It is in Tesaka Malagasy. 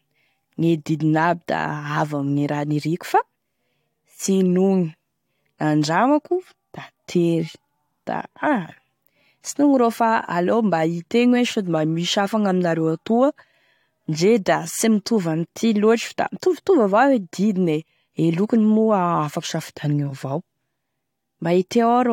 gne didiny aby da avy ame raha niriko, fa tsy nogny, nandramako da tery da ha sy nogny ro fa aleo da itegny hoe sody mba misy hafa gn'aminareo atoa ndre da sy mitovy amin'ity loatry fa da mitovitovy avao e didiny e, e lokony moa afaky isafidianina avao, mba iteo ao rô